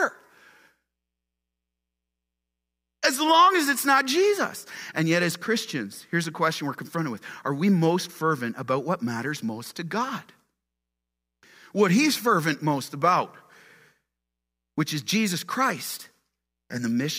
as long as it's not Jesus. And yet, as Christians, here's a question we're confronted with Are we most fervent about what matters most to God? What He's fervent most about, which is Jesus Christ and the mission